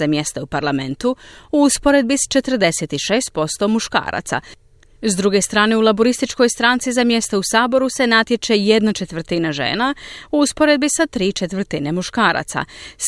mjesta u parlamentu u usporedbi s 46% muškaraca, s druge strane, u laborističkoj stranci za mjesta u saboru se natječe jedna četvrtina žena u usporedbi sa tri četvrtine muškaraca.